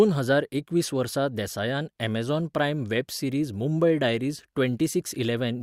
दोन हजार एकवीस वर्सा देसायान Amazon prime web series Mumbai diaries ट्वँटी सिक्सइलॅव्हॅन